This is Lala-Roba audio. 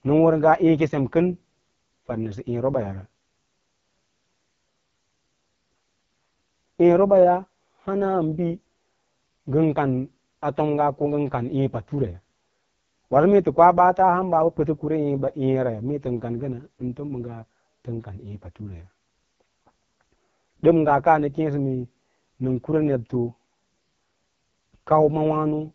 nə wər ngoa ěě ke sem kəm fadsə eẽ robaya ra ěě roɓaya hambi ngəm kan atom ngaa ngən kan eẽ paturaya, mee tə ɓaafa auyi pətə kura ěěraya mee tən kan kans ən fom nga tən kan ěě paturaya. Dəm nga ka nə keẽ so mee nən kura nebto kauma wǎnə